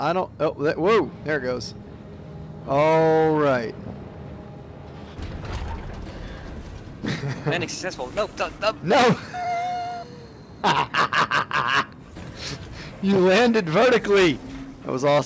I don't... Oh, that, whoa. There it goes. All right. Landing successful. No, no. no. You landed vertically. That was awesome.